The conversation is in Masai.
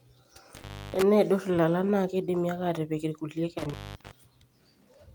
teneidur ilala naa keidimi ake aatipik kulie